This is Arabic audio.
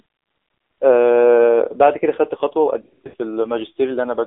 آه، بعد كده خدت خطوه وقدمت في الماجستير اللي انا